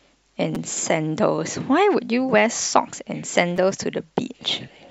and sandals why would you wear socks and sandals to the beach